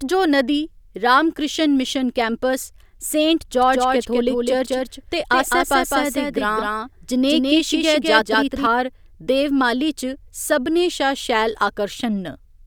चटजो नदी, Ramakrishna Mission campus, Saint George Catholic Church ते आस्सै पास्सै दे ग्रांऽ जनेह् किश गै जात्तरी थाह्‌‌‌र देवमाली च सभनें शा शैल आकर्शन न।